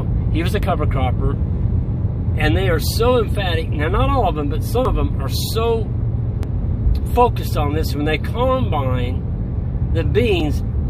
He was a cover cropper, and they are so emphatic. Now, not all of them, but some of them are so focused on this when they combine the beans